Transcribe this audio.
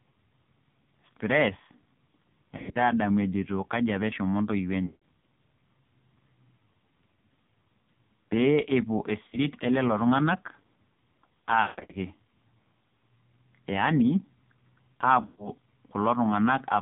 ajo kai apa eshomo ntoiwuo enye peepuo esirit abaki yani apuo kulo tunganak